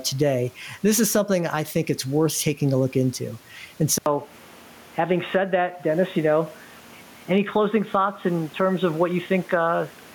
today this is something i think it's worth taking a look into and so having said that, Dennis, you know, any closing thoughts in terms of what you think uh,